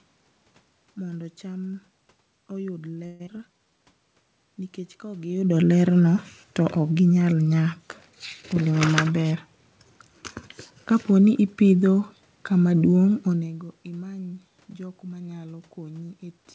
mondo cham oyud nikech ka okgiyudo lerno to okgi nyal nyak olemo maber, kaponi ipitho kamaduong' onego imany jok manyalo konyi e